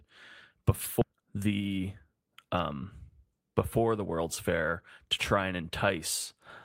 before the um, before the World's Fair to try and entice